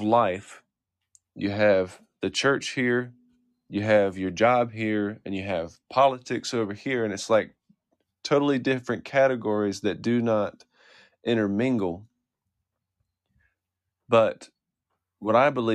life. You have the church here, you have your job here and you have politics over here and it's like totally different categories that do not intermingle but what i